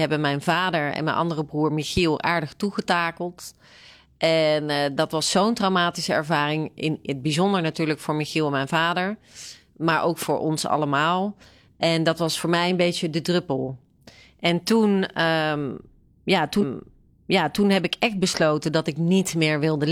hebben mijn vader en mijn andere broer Michiel aardig toegetakeld. En eh, dat was zo'n traumatische ervaring. In het bijzonder natuurlijk voor Michiel en mijn vader. Maar ook voor ons allemaal. En dat was voor mij een beetje de druppel. En toen ehm, ja, toen heb ik echt besloten dat ik niet meer wilde